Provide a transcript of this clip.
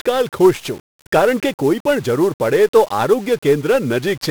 આજકાલ ખુશ છું કારણ કે કોઈપણ જરૂર પડે તો આરોગ્ય કેન્દ્ર નજીક